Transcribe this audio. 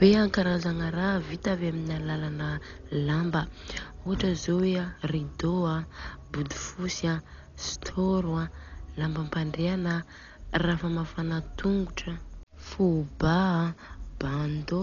karazagna ra vita aby amin'ny alalan'ny lamba. Ohatra zô hoe a ridô a, bodofotsy an, stôro an lambam-pandriana, ra famafana tongotra an, fôba an, bandô